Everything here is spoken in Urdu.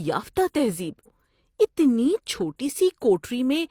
یافتہ تہذیب اتنی چھوٹی سی کوٹھری میں